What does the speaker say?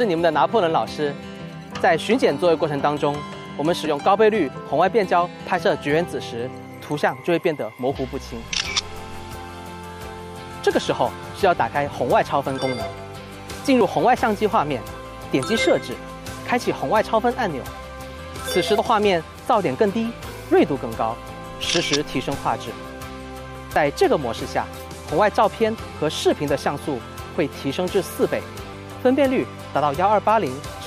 你们的拿破仑老师。在巡检作业过程当中，我们使用高倍率红外变焦拍摄绝缘子时，图像就会变得模糊不清。这个时候需要打开红外超分功能，进入红外相机画面，点击设置，开启红外超分按钮。此时的画面噪点更低，锐度更高，实时提升画质。在这个模式下，红外照片和视频的像素会提升至四倍。分辨率达到幺二八零